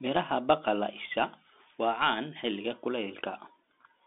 Midhaha baqala isha waa caan xilliga kuleylka.